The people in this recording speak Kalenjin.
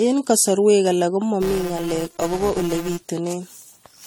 Eng' kasarwek alak ko mami ng'alek akopo ole pitunee